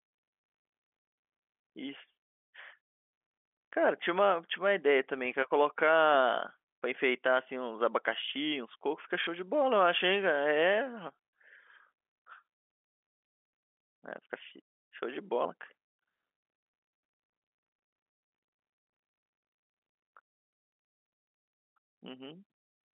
Isso. Cara, tinha uma, tinha uma ideia também, que é colocar pra enfeitar assim uns abacaxi, uns cocos, fica show de bola, eu acho, hein, cara? É, é, fica fi- show de bola, cara. Uhum,